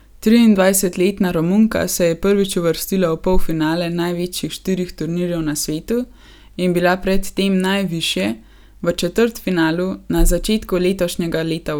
Triindvajsetletna Romunka se je prvič uvrstila v polfinale največjih štirih turnirjev na svetu in bila pred tem najvišje, v četrtfinalu, na začetku letošnjega leta